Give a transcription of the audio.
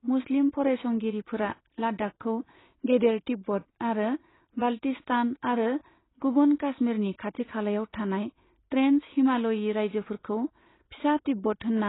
मुस्लिम फरायसंगिरिफोरा लाद्दाखखौ गेदेर तिब्बत आरो बाल्टिस्तान आरो गुबुन काश्मीरनि खाथिखालायाव थानाय ट्रेन्स हिमाल'यि रायजोफोरखौ फिसा तिब्बत होनना